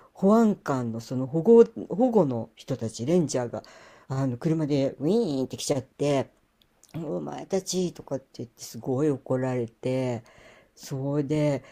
保安官のその保護、保護の人たち、レンジャーがあの車でウィーンって来ちゃって、お前たちとかって言ってすごい怒られてそうで